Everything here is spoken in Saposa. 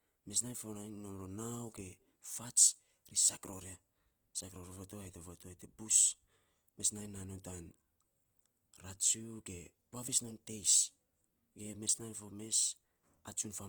mes nainy fo nainy nom ror nau, ge fats ri sak ror ya, sak ror voo tovei ana voo tovei te bus. Mes nainy na nom tan ratsuu ge vavis non teis ge mes nainy fo mes atsun